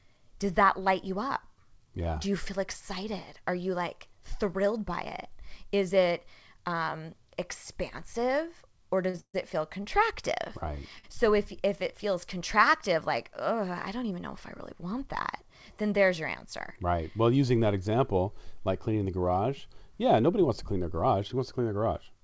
does that light you up? Yeah. Do you feel excited? Are you like thrilled by it? Is it um, expansive or does it feel contractive? Right. So if if it feels contractive, like oh, I don't even know if I really want that, then there's your answer. Right. Well, using that example, like cleaning the garage. Yeah, nobody wants to clean their garage. Who wants to clean their garage?